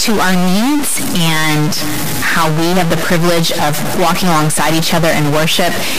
to our needs and how we have the privilege of walking alongside each other in worship.